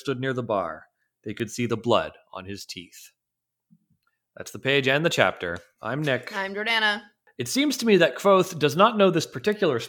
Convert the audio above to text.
stood near the bar, they could see the blood on his teeth. That's the page and the chapter. I'm Nick. I'm Jordana. It seems to me that Kvothe does not know this particular